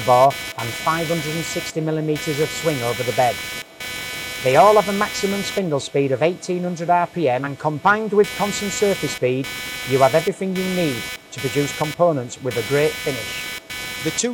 bore and 560mm of swing over the bed. They all have a maximum spindle speed of 1800 RPM and combined with constant surface speed, you have everything you need to produce components with a great finish. The